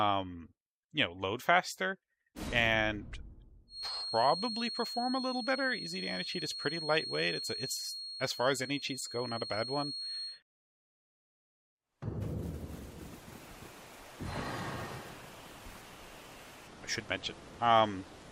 um, you know, load faster and probably perform a little better. Easy to anti cheat is pretty lightweight. It's a, it's as far as any cheats go, not a bad one. I should mention. Um,